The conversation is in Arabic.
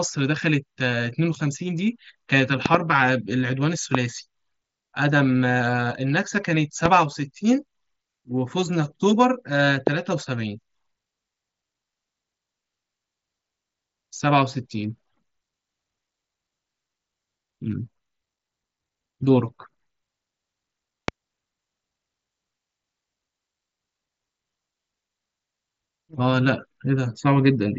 مصر دخلت آه 52 دي كانت الحرب على العدوان الثلاثي عدم آه النكسة كانت 67 وفوزنا اكتوبر آه 73 67 مم. دورك اه لا ايه ده صعبة جدا